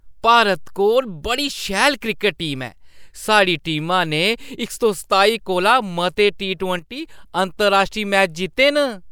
भारत कोल बड़ी शैल क्रिकट टीम ऐ। साढ़ी टीमा ने इक सौ सताई कोला मते टी टवंटी अंतरराश्ट्री मैच जित्ते न।